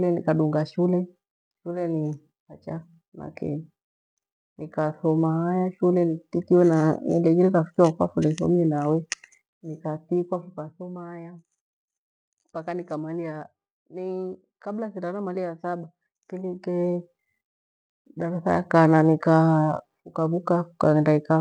nikadunga shule, shule ni hacha na kenyi nikathoma haya shule nitikiwe nileghire rafiki wakwa fulethomie nawe fukatikwa fukathoma haya mpaka nikamalia ni kabla thirana malia ya thaba nileke idaratha ya kana nikavuka nikaghenda nikaa